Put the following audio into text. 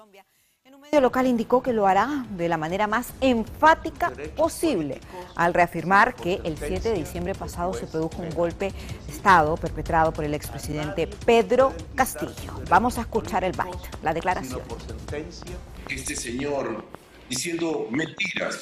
Colombia. En un medio local indicó que lo hará de la manera más enfática posible al reafirmar que el 7 de diciembre pasado se produjo un golpe de Estado perpetrado por el expresidente Pedro Castillo. Vamos a escuchar el byte, la declaración. Este señor, diciendo mentiras,